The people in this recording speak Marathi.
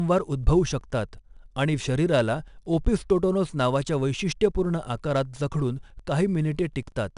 उद्भवू शकतात आणि शरीराला ओपिस्टोटोनोस नावाच्या वैशिष्ट्यपूर्ण आकारात जखडून काही मिनिटे टिकतात.